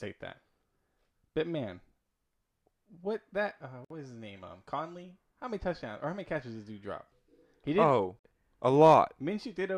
state that. But man, what that? Uh, what is his name? Um, Conley. How many touchdowns or how many catches did he drop? He did. Oh, a lot. Minshew did